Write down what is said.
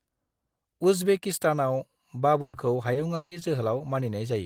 उज्बेकिस्तानआव बाबरखौ हायुङारि जोहोलाव मानिनाय